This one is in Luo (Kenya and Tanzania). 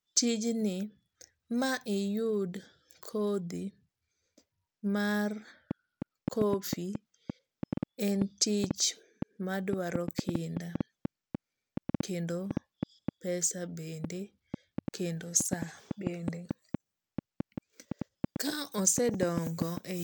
tijni ma iyud kodhi mar kofi en tich madwaro kinda kendo pesa bende kendo sa bende. Ka osedongo e